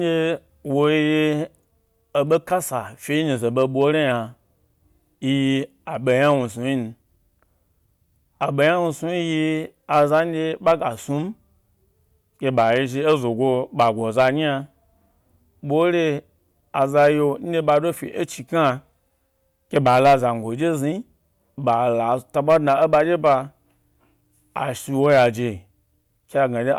dye yi eba kasa fi ẻ nyiza be, ɓole yna, yi-yi aɓe ynawnu snu n, aɓe ynawnsnu yi, azanɗye-ɓaga snum, ke ɓa yezhi ezogo-ɓa go za nyi yna-ɓore, aza ye nɗye ɓa do fi e chikna ke ɓa la zango ɗye zni-ɓala-ta’ ɓwa ɗna ẻ ɓaɗye ba, a shi wo yaje, ke a gna